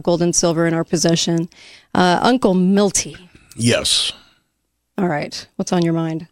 gold and silver in our possession. Uh, Uncle Milty. Yes. All right. What's on your mind?